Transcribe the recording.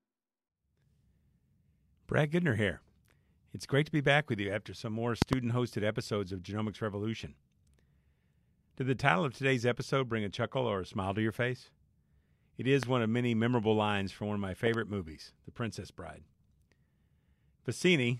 Brad Goodner here. It's great to be back with you after some more student hosted episodes of Genomics Revolution. Did the title of today's episode bring a chuckle or a smile to your face? It is one of many memorable lines from one of my favorite movies, The Princess Bride. Vizzini,